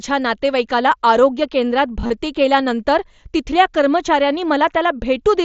नातेवाईकाला आरोग्य केंद्रात भरती केल्यानंतर तिथल्या कर्मचाऱ्यांनी मला त्याला भेटू